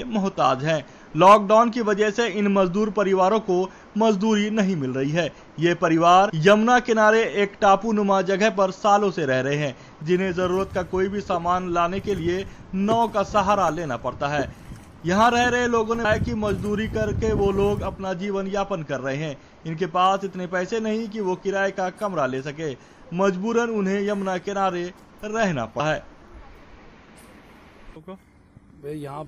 मोहताज हैं लॉकडाउन की वजह से इन मजदूर परिवारों को मजदूरी नहीं मिल रही है ये परिवार यमुना किनारे एक टापू नुमा जगह पर सालों से रह रहे हैं जिन्हें ज़रूरत का कोई भी सामान लाने के लिए नाव का सहारा लेना पड़ता है यहाँ रह रहे लोगों ने बताया कि मजदूरी करके वो लोग अपना जीवन यापन कर रहे हैं इनके पास इतने पैसे नहीं कि वो किराए का कमरा ले सके मजबूरन उन्हें यमुना किनारे रहना पड़ रहा है भाई यहाँ